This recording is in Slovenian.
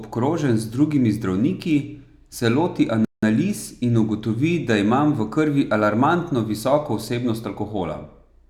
obkrožen z drugimi zdravniki, se loti analiz in ugotovi, da imam v krvi alarmantno visoko vsebnost alkohola.